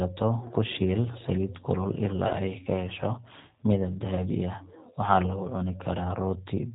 ku shiil saliid kulul ilaa ay ka hesho midab dahabi ah. Waxaa lagu cuni karaa rooti,